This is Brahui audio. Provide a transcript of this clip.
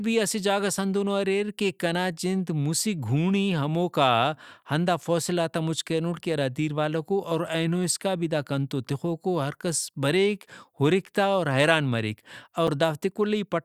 بھی اسہ جاگہس ہندنو اریر کہ کنا جند مُسہ گونڑی ہموکا ہندا فصلاتا مُچ کرینٹ کہ ہرا دیر والکو اور اینو اسکا بھی دا کنتو تخوکو ہرکس بریک ہُرک تہ اور حیران مریک۔ اور دافتے کلے ای